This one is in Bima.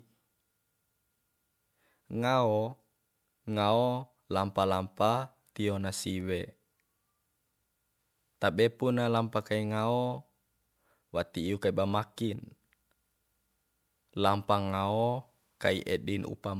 ngao ngao lampa lampa tiona siwe tabe pu na lampa kai ngao wati iu kaiba makin lampa ngao kai edin upa